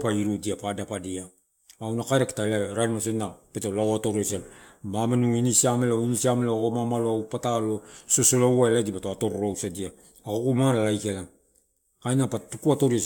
pa irudia pa adapadia auna carecta elae rare ma sodinai pe lao atoro isala, mamamuu ini siamealau, ini siamealau ama ama lau patalo sosola elae dipato atoro rausu sadiasa ako akoma lala aikala kaina pato tuku atoria